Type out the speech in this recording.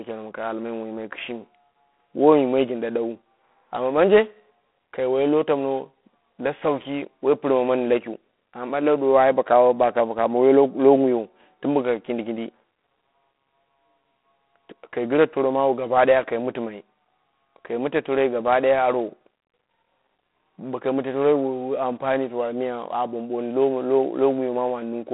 kenan mi ka almai wun yimai kɨshimi wo wun yimai gɨn ɗaɗauwu amma ɓanje kai wai lo tamno la sauki woi pirma mani yikiu amma la ɗuwa ai baka baka wai lo gunyo dɨm boko kan kindi kindi sound kai gɨre toro maawu gaba ɗaya kai mɨtimai, mɨte toroi gaba ɗaya arwo sound bo ko mɨte toroi wu wai ampani to ba ɓooni ba ɓooni lo gunyo maamu an ɗɨm